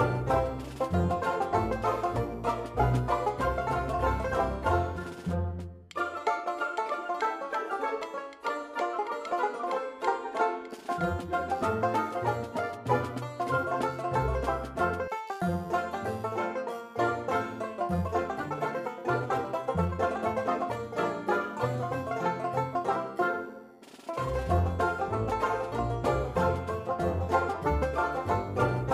Música